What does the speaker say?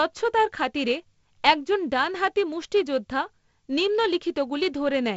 স্বচ্ছতার খাতিরে একজন ডানহাতি মুষ্টিযোদ্ধা নিম্নলিখিতগুলি ধরে নেয়।